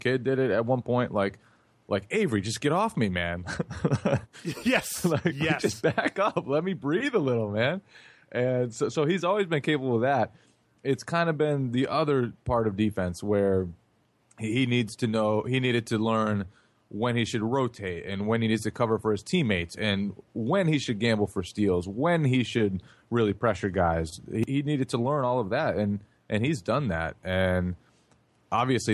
Kidd did it at one point. Like like Avery, just get off me, man. yes, like, yes. Just back up. Let me breathe a little, man and so, so he's always been capable of that. It's kind of been the other part of defense where he needs to know he needed to learn when he should rotate and when he needs to cover for his teammates and when he should gamble for steals, when he should really pressure guys. He needed to learn all of that and and he's done that. And obviously